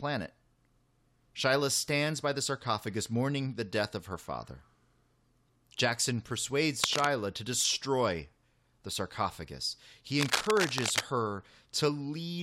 planet. Shyla stands by the sarcophagus mourning the death of her father. Jackson persuades Shyla to destroy the sarcophagus. He encourages her to lead